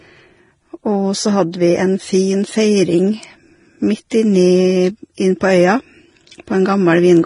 Og så hadde vi en fin feiring midt inni innpå øya, på en gammel vingård.